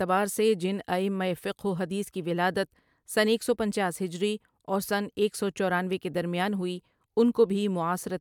اعتبار سے جن ائمہ فقہ وحدیث کی ولادت سنہ ایک سو پنچاس ہجری اور سنہ ایک سو چورینوے کے درمیان ہوئی ان کوبھی معاصرت